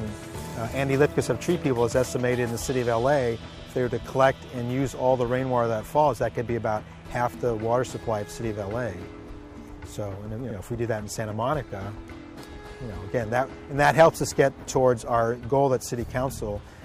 mean, uh, Andy Lipkis of Tree People has estimated in the city of LA, if they were to collect and use all the rainwater that falls, that could be about half the water supply of the city of LA. So, and, you know, if we do that in Santa Monica, you know, again, that, and that helps us get towards our goal at City Council